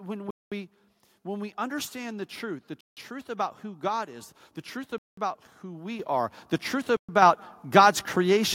when we when we understand the truth, the truth about who God is, the truth about who we are, the truth about God's creation,